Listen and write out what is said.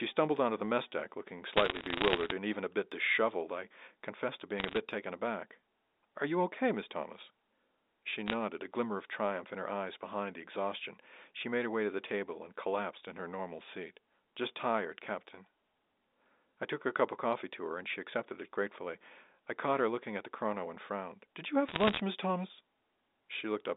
she stumbled onto the mess deck, looking slightly bewildered and even a bit disheveled, I confess to being a bit taken aback. Are you okay, Miss Thomas? She nodded, a glimmer of triumph in her eyes behind the exhaustion. She made her way to the table and collapsed in her normal seat. Just tired, Captain. I took a cup of coffee to her, and she accepted it gratefully. I caught her looking at the chrono and frowned. Did you have lunch, Miss Thomas? She looked up